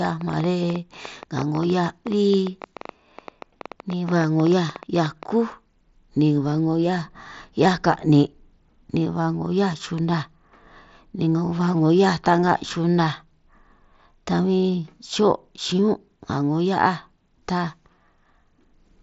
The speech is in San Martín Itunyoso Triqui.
hia'aj mare nga 'ngo hia'aj 'bí, ni ba 'ngo hia'aj hia'aj kúj ni ba 'ngo hia'aj hia'aj ka'nin', ni ba 'ngo hia'aj xunaj ni ba 'ngo hia'aj ta'nga' xunaj ta bin xo' xiñún' nga 'ngo hia'aj ta.